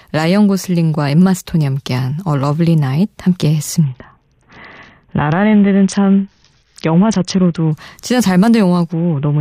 라이언 고슬링과 엠마 스톤이 함께한 어 러블리 나잇 함께 했습니다. 라라랜드는 참 영화 자체로도 진짜 잘 만든 영화고 너무